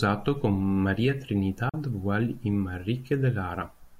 Sposato con María Trinidad Wall y Manrique de Lara.